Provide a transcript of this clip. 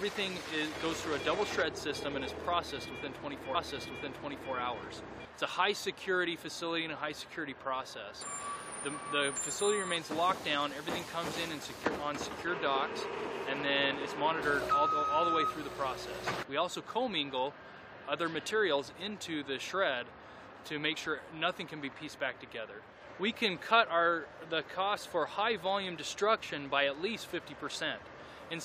Everything is, goes through a double shred system and is processed within 24 hours. It's a high security facility and a high security process. The, the facility remains locked down, everything comes in and secure, on secure docks, and then it's monitored all the, all the way through the process. We also commingle other materials into the shred to make sure nothing can be pieced back together. We can cut our, the cost for high volume destruction by at least 50%. In